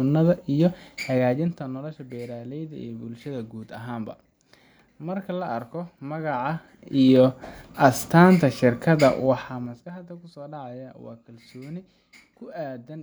cunnada iyo hagaajinta nolosha beeralayda iyo bulshada guud ahaan ba. Marka la arko magaca iyo astaanta shirkadda, waxaa maskaxda ku soo dhacaya kalsooni ku aadan